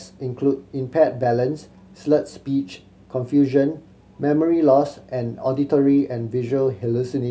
include impaired balance slurred speech confusion memory loss and auditory and visual hallucinations